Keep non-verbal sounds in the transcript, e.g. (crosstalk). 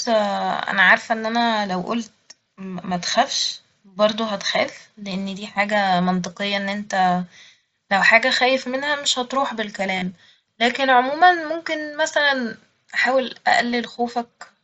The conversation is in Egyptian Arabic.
(hesitation) أنا عارفه إن أنا لو قلت م- متخافش برضه هتخاف لإن دي حاجة منطقية إن إنت (hesitation) لو حاجة خايف منها مش هتروح بالكلام لكن عموما ممكن مثلا أحاول أقلل خوفك